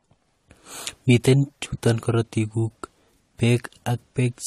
miten chuton korotikguk, beek ak beek